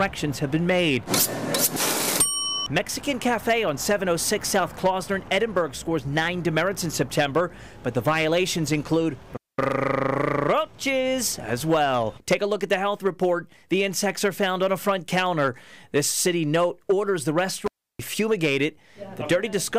corrections have been made. Mexican Cafe on 706 South Closner in Edinburg scores nine demerits in September, but the violations include roaches as well. Take a look at the health report. The insects are found on a front counter. This city note orders the restaurant fumigated. The dirty discovery